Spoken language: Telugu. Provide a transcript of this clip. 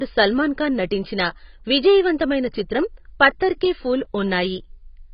సల్మాన్ ఖాన్ నటించిన, విజయవంతమైన చిత్రం పత్తర్ కే ఫూల్ ఉన్నాయి.